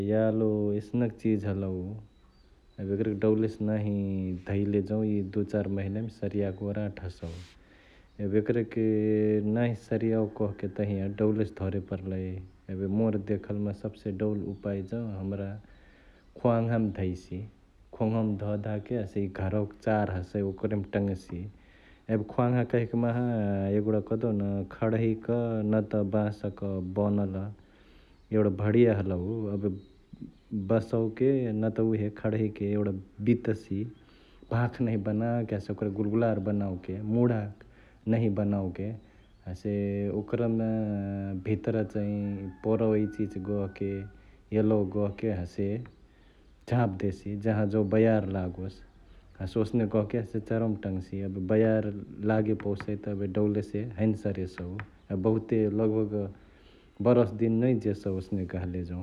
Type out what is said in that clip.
यालो एसनक चिज हलउ एबे एकरके डउलेसे नाँही धैले जौ इय दुइ, चार महिना मै सारीयाके ओराट हसउ । एबे एकरेके नाँही सारयाउ कहके तहिया डौले से धरे परलई । एबे मोर देखलमा सबसे डौल उपाय त, हमरा खोवाङ्हामा धैसि, खोवाङ्हवामा धधाके हसे इय घरवक चार हसई ओकरहिमा टङ्सी । एबे खोवाङ्हा कहइक माहा एगुडा कहदेउन खणही क न त बांसक बनल एगुडा भंडिया हलउ । एबे बंसवके न त उहे खणहिके यगुडा बितसि, भांख नहिया बनाके हसे ओकरके गुलगुलार बनओके, मुढा नहिया बनओके हसे ओकरमा भितरा चै पोवरा इचहिची गहके, यलौवा गहके हसे झांप देसी जहाँजौ बयार लागोस । हसे ओसने कके चारवा मा टङसी । एबे बयार लागे पोउसई त डौलेसे त हैने सरेसौ एबे बहुते लगभग बरसदिन नै जेसउ ओसने गहले जौ